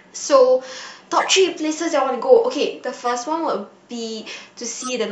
so top three places that I want to go okay the first one will be to see the